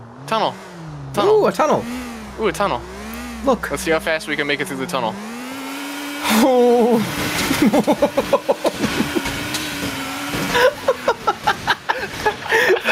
Tunnel. Tunnel. Ooh, a tunnel. Ooh, a tunnel. Look. Let's see how fast we can make it through the tunnel. Oh.